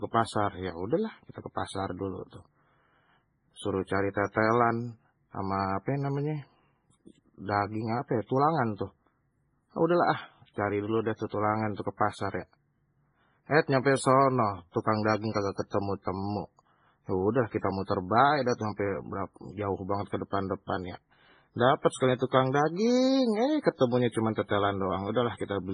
ke pasar, ya udahlah kita ke pasar dulu tuh suruh cari tetelan ama ape namanya daging apa itu tulangan tuh udahlah ah, cari dulu deh tulangan tuh ke pasar ya, et nyampe sana tukang daging kagak ketemu-temu ya udah kita muter bae dah tu ampe berapa jauh banget ke depan ke depan ya, dapat sekalianya tukang daging eh ketemunya cuman tetelan doang udahlah kita beli